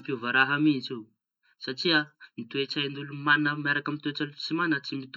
ampiova raha mihitsy io satria ny toe-tsay olo maña miaraky toe tsay olo tsy maña tsy